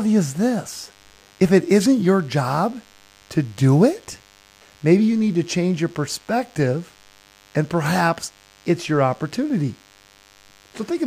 is this if it isn't your job to do it, maybe you need to change your perspective and perhaps it's your opportunity. So think